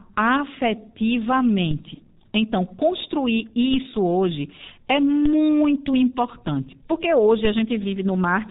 afetivamente. Então, construir isso hoje é muito importante, porque hoje a gente vive no marketing